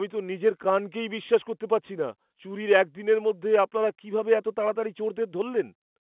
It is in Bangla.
আমি তো নিজের কানকেই বিশ্বাস করতে পারছি না! চুরির একদিনের মধ্যে আপনারা কীভাবে এত তাড়াতাড়ি চোরদের ধরলেন?